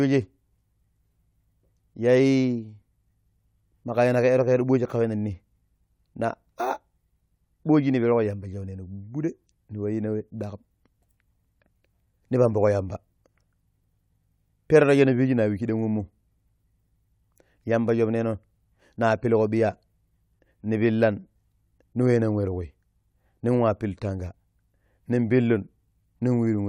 shoje yaii. Ma ka yi na kedirakedira ɓoji ka wena ni na a ɓoji ni pergo. Yamba shauneno gudai ni weyina wa ɗaƙƙam ni pambugo yamba perna shina pirji na wa shidan moom yamba shobneno na pilgo ɓia ne pillan ni wenan wa ti kui nin wa pillu tanga nin pillun ni wirun